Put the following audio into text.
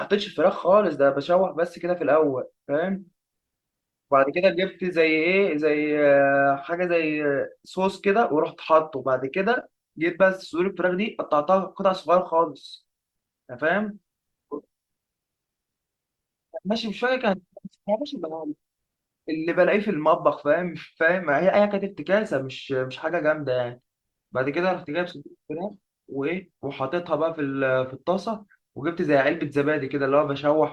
حطيتش الفراخ خالص ده بشوح بس كده في الاول فاهم وبعد كده جبت زي ايه زي آه، حاجه زي آه، صوص كده ورحت حاطه بعد كده جيت بس صدور الفراخ دي قطعتها قطع صغيره خالص أنت فاهم ماشي مش فاكر كانت يا باشا ده اللي بلاقيه في المطبخ فاهم فاهم هي هي كانت افتكاسه مش مش حاجه جامده يعني بعد كده رحت جايب صدور فراخ وايه وحاططها بقى في ال- في الطاسه وجبت زي علبه زبادي كده اللي هو بشوح